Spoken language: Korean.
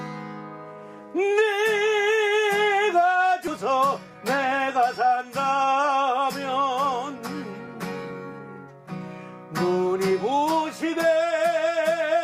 네가 죽고서 내가 산다면 눈이 부시되